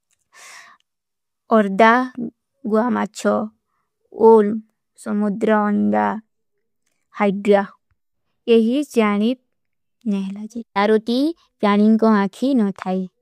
କିତି କୋ ସୁଷ୍ଟୀ ହୀନ ପ୍ରାଣିନ କୋ ଉଧାରନ ଦେପାରୀବା କୀ।